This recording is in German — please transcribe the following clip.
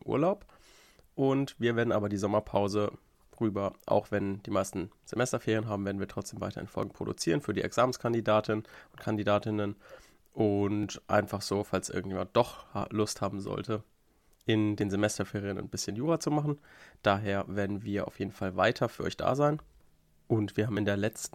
Urlaub. Und wir werden aber die Sommerpause rüber, auch wenn die meisten Semesterferien haben, werden wir trotzdem weiterhin Folgen produzieren für die Examenskandidatinnen und Kandidatinnen. Und einfach so, falls irgendjemand doch Lust haben sollte, in den Semesterferien ein bisschen Jura zu machen. Daher werden wir auf jeden Fall weiter für euch da sein. Und wir haben in der letzten